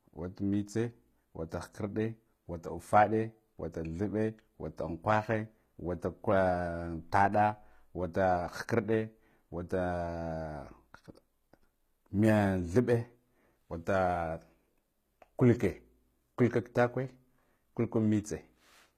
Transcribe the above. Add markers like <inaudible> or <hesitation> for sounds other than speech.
wata mitse, wata khakardi wata ufade, wata nthabbe, watan kwahe, weatan kwan <hesitation> taddah wata khakidi, watta meyan, thabbe watta kulki kulkwe kitakwe